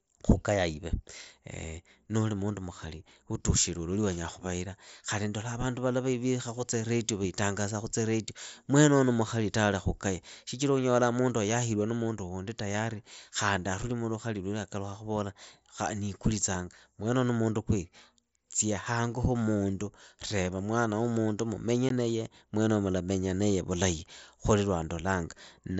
Khukayaa ive, nuli mundu mukhila utushile uloli wenyaa khuvahira, khali ndolaa vandu vala vitangasaa khutsiretio, mwenoyo ni mukhali tawe lekha khukaye, shichira unyolaa munduoyo yahilwa na mundu wundi tayari, khandi aruli mulukhali lwelwe akalukhaa khuvola yiikulitsanga, mwenoyo ni mundu kweli, tsia hango ha mundu. reva mwana wa mundu mumenye naye, mwenoyo mulamenya naye vulahi, khuli lwandolanga. Na